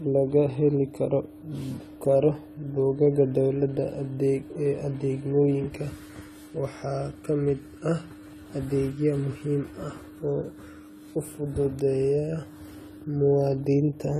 laga heli karo bogagga dowladda ee degmooyinka waxaa ka mid ah adeegyo muhiim ah oo u fududeeya muwaadiniinta